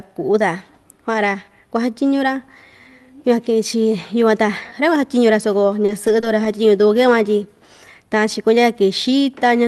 kuꞌu ta kuꞌa‑ra kuasa tyiñu‑ra yukuan ta rakuan satyiñu‑ra soko ñasɨꞌɨ tuku‑ra satyiñu tuku kee van tyi taꞌa‑chi kundyaka‑ke xita ndyaa